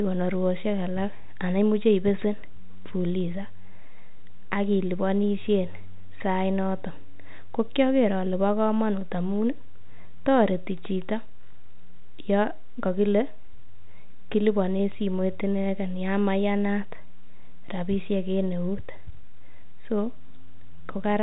konorwoshek alak anan imuche ibesen Fuliza ak ilibonishen sait noton, ko kyogeer ole bo komuun amuun iih toreti chito yon kogile kilibonen simoit inegen yaan mayanaat rabishek en eeut, sokogararan